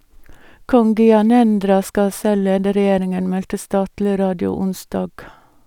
Kong Gyanendra skal selv lede regjeringen, meldte statlig radio onsdag.